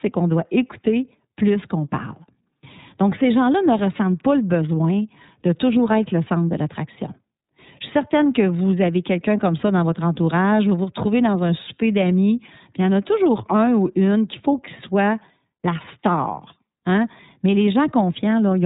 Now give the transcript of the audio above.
c'est qu'on doit écouter plus qu'on parle. Donc, ces gens-là ne ressentent pas le besoin de toujours être le centre de l'attraction. Je suis certaine que vous avez quelqu'un comme ça dans votre entourage, vous vous retrouvez dans un souper d'amis, puis il y en a toujours un ou une qu'il faut qu'il soit la star. Hein. Mais les gens confiants, ils